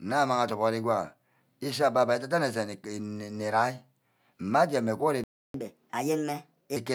nne amang adoboro igwaha, ishi abani abani adan-dani esene nni dai, mme ase mme egwort egbu ayen mme ikere